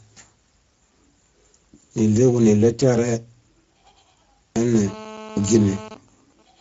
níɭeġu niɭetiare gíne.